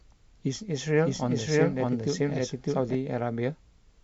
is Israel on the same latitude as Saudi Arabia